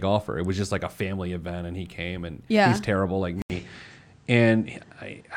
golfer. It was just like a family event, and he came, and Yeah. he's terrible like me. And I,